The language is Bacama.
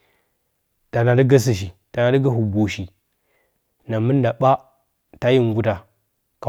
təna dɨ gə sɨshi təna dɨ gə huboshi na mɨn nda ɓaa, ta ayo ngguta ka